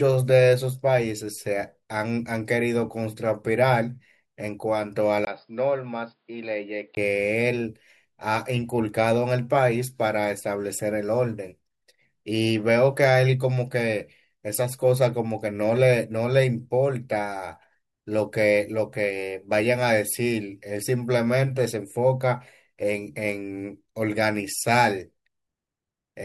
de esos países se ha- han, han querido contrapirar en cuanto a las normas y leyes que él ha inculcado en el país para establecer el orden. Y veo que a él como que esas cosas como que no le, no le importa lo que, lo que vayan a decir. Él simplemente se enfoca en, en organizar.